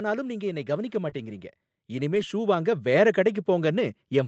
ஆனாலும் நீங்க என்னை கவனிக்க மாட்டேங்குறீங்க. இனிமே ஷூ வாங்க வேற கடைக்குப் போங்கன்னு என் ஃபிரண்ட்சுக்கு